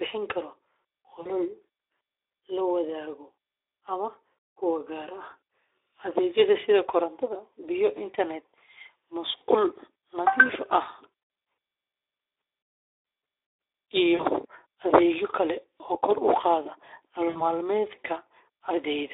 bixin karo qolal la wadaago ama kuwo gaar ah, adeegyo sida koronto, biyo, internet, musqulo nadiif ah, iyo adeegyo kale oo kor u qaada nolol maalmeedka ardayda;